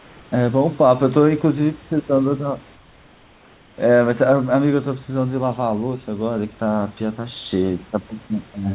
É bom papo. Eu tô, inclusive, precisando da... É, mas, a- amigo, eu tô precisando de lavar a louça agora, que tá, a pia tá cheia. Daqui a pouco, é,